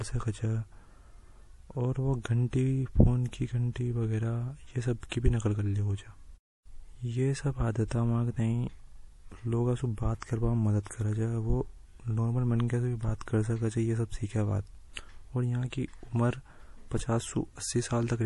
सके छ। बचाव और वह घंटी फोन की घंटी वगैरा यह सब की भी नकल कर लेवे छ यह सब आदत उन्हें लोगों से बात करवआ में मदद कर जाए वह नॉर्मल मनक्या से भी बात कर सकता हे और ये सिखाया बाद। और यहां की उम्र पचास से अस्सी साल तक